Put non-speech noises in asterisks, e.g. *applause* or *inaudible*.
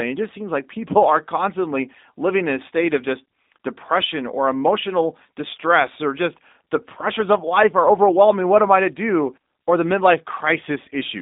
and it just seems like people *laughs* are constantly living in a state of just depression or emotional distress, or just the pressures of life are overwhelming. What am I to do? Or the midlife crisis issues.